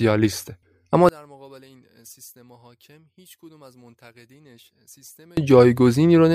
سوسیالیسته اما در مقابل این سیستم حاکم هیچ کدوم از منتقدینش سیستم جایگزینی رو